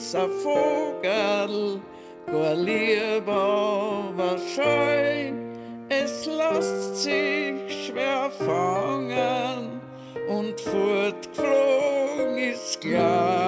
ein Vogel, gar Lieber war scheu, es lässt sich schwer fangen und fortgeflogen ist